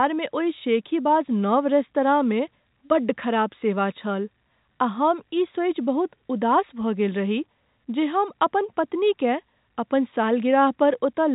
ओही शेखीबाज नव रेस्तराँमे बड्ड खराब सेवा छल आ हम ई सोचि बहुत उदास भऽ गेल रही जे हम अपन पत्नीकेँ अपन सालगिरह पर ओतय